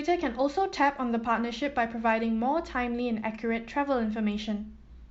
can also tap on the partnership by providing more timely and accurate travel information